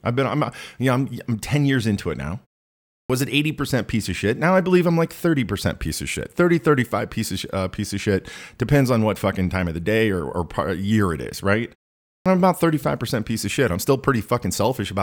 I've been, I'm, you know, I'm, I'm 10 years into it now. was at 80% piece of shit. Now I believe I'm like 30% piece of shit. 30, 35 piece of, sh- uh, piece of shit. Depends on what fucking time of the day or, or par- year it is, right? I'm about 35% piece of shit. I'm still pretty fucking selfish about